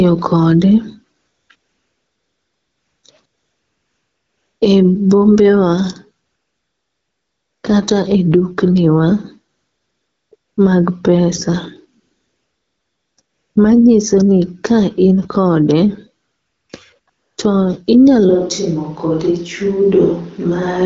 kode e bombe wa kata e dukni wa mag pesa. Manyiso ni ka in kode to inyalo timo kode chudo mari